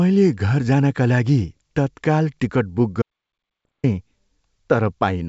मैले घर जानका लागि तत्काल टिकट बुक गरेँ तर पाइनँ।